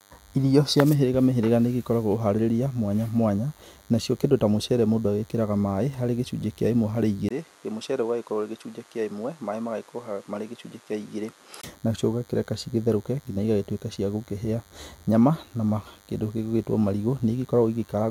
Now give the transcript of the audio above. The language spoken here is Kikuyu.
Irio cia mĩhirĩga mĩhĩrĩga nĩ igĩkoragwo na ũharĩrĩria mwanya mwanya, nacio kĩndũ ta mũcere mũndũ agĩkĩraga maaĩ harĩ gĩcunjĩ kĩa ĩmwe harĩ igĩrĩ. Na mũcere ũgagĩkorwo ũrĩ gĩcunjĩ kĩa ĩmwe, maaĩ magagĩkorwo marĩ gĩcunjĩ kĩa igĩrĩ. Nacio ũgakĩreka igĩtheruke nginya igagĩtuĩka cia gũkĩhĩa. Nyama na kĩndũ gĩgwĩtwo marigu nĩ igĩkoragwo igĩkarangwo